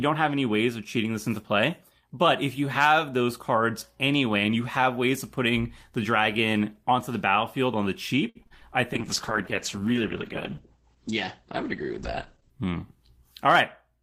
don't have any ways of cheating this into play. But if you have those cards anyway, and you have ways of putting the dragon onto the battlefield on the cheap, I think this card gets really, really good. Yeah, I would agree with that. Hmm. All right,